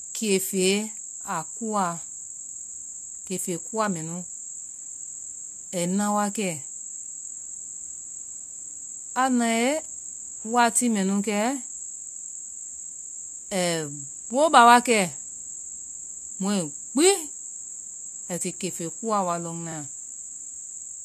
keefee, a kuwaa, keefe kuwa mɛnu, ai na wa kɛ. aa nalee, wati mɛnu kɛɛ ai bɔwu ba wa kɛ. mɔɛ gbi ai ti keefe kuwa wa lɔnna.